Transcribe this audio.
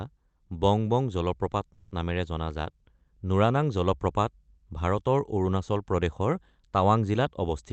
বং বং জলপ্ৰপাত নামেৰে জনাজাত নুৰানাং জলপ্ৰপাত ভাৰতৰ অৰুণাচল প্ৰদেশৰ টাৱাং জিলাত অৱস্থিত।